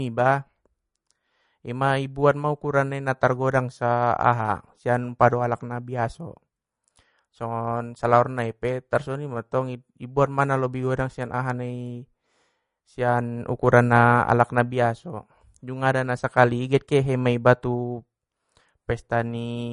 niba, ima ibuat ma ukuran nai na targodang sa aha sian pado alak na biaso, songon salaor nai pe tarsongoni mantong i buat ma na lobi godang sian aha nai sian ukuran na alak na biaso, jungada nasakali get kehe ma iba tu pesta ni